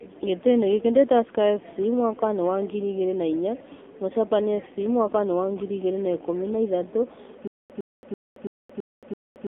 Gĩtĩ-inĩ gikĩ ndĩ Tusker FC( mwaka-inĩ wa ngiri igĩrĩ na inya) na Shaban FC mwaka-inĩ wa ngiri igĩrĩ na ikũmi na ithatũ,